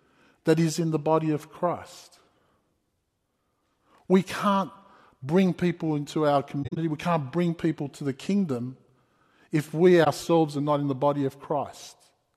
that is in the body of Christ. We can't bring people into our community. We can't bring people to the kingdom if we ourselves are not in the body of Christ.